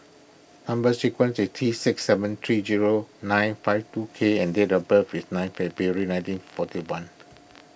Number Sequence is T six seven three zero nine five two K and date of birth is ninth February nineteen forty one